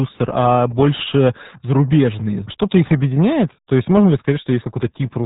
а больше зарубежный. Что-то их объединяет? То есть можно ли сказать, что есть какой-то тип